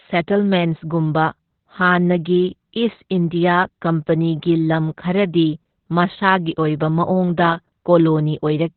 Settlements ꯒꯨꯝꯕ ꯍꯥꯟꯅꯒꯤ East India ꯀꯝꯄꯅꯤꯒꯤ ꯂꯝ ꯈꯔꯗꯤ ꯃꯁꯥꯒꯤ ꯑꯣꯏꯕ ꯃꯑꯣꯡꯗ ꯀꯣꯂꯣꯅꯤ ꯑꯣꯏꯔꯛꯈꯤ꯫